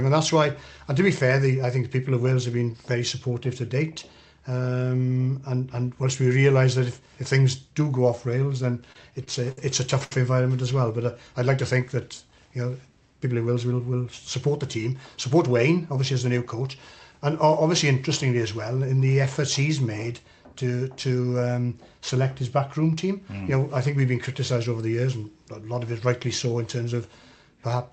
him, and that's why. And to be fair, the, I think the people of Wales have been very supportive to date. Um, and and whilst we realise that if, if things do go off rails, then it's a it's a tough environment as well. But uh, I'd like to think that you know people of Wales will will support the team, support Wayne obviously as the new coach, and obviously interestingly as well in the efforts he's made to to um, select his backroom team. Mm. You know, I think we've been criticised over the years, and a lot of it rightly so, in terms of